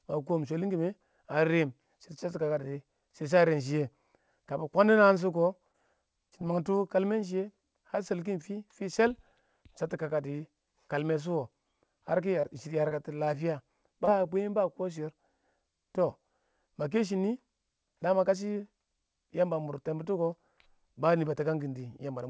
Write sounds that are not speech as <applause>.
ma kɪlɪn shawlɪn kɪmɔ a rɪm shɪ dɪ shattɔ kakɛ kə bɪ kwanda naan shʊr wa kɛ shɪ mangtɔ kalmɪn shɪya lamtʊm shalkɪn fɪ, fɪ shɛi bɪ shattɔ dɪ kalmɛ shʊwa <unintelligible> iɪng yarka <unintelligible> ba bwɪm ba kə shʊr tɔ na kɛ shɪ shɪn nɪ, kashɪ Yamba mʊr tɛɛn bʊn tu kʊ, banɪ ba tɪkang kɪm dɪ Yamba dɪ